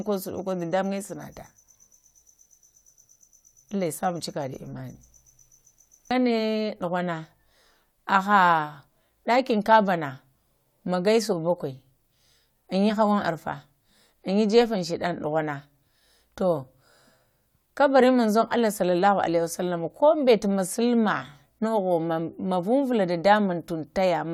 ko uŋsuɗoko dada muŋə sanata, allah yasa mu cika da immani əe ne dughana haha ɗakin kabbah na magaye so bakwai, inyi hawaŋ arfa, inyə yəfən shadan, ɗughana tuh, kabarin manzun allah salalahu alihi wasalam, ko ɓəata muluma noho ma vuŋvaka dadamuŋm taya